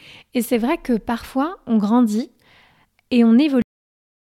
Et c'est vrai que parfois, on grandit et on évolue la